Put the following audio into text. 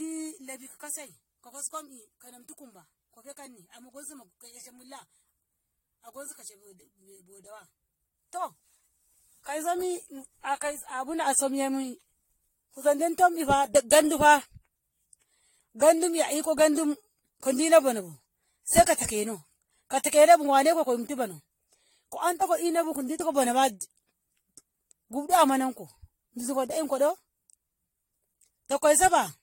namti labi ko kasai ko kaskom'i ko namtu kumba kofe kanni omoki ko esa Milla agosu kase b- bo dawa to kaiso mi ak ah abunan asomye mi kuzandanni fah gandu fah gandum a iko gandum ko Dina bano bu saika takeno takeni bu waneko ko 'detu bano ko anta ko inabu ko dingo bano bug'do a mananko zugo da'inko 'do k kauso fa.